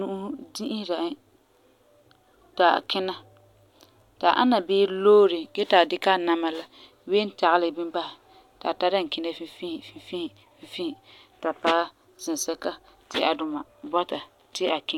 nu'usi di'ira e ti a kina, ti a ana bii loore gee ti a dikɛ a nama ween tagelɛ bini basɛ ti a tara e kina fifisi fifisi ta paɛ zɛsɛka ti a duma bɔta ti a